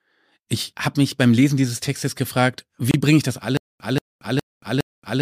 ich habe mich beim Lesen dieses Textes gefragt, wie bringe ich das alles